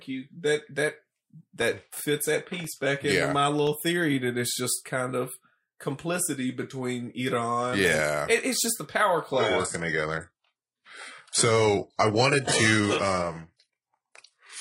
you. That that that fits that piece back into yeah. my little theory that it's just kind of complicity between Iran. Yeah, it, it's just the power class They're working together. So I wanted to. um